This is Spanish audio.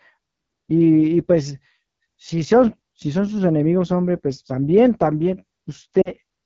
y, y, pues si son, si son sus enemigos, hombre, pues también, también usted,